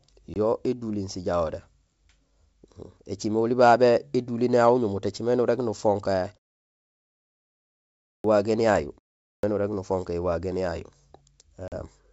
Yo éduliin sijahoré; écimé oli babé éduliin yayu uñumut, écimé nurég nufonkayé éwagéén yayu,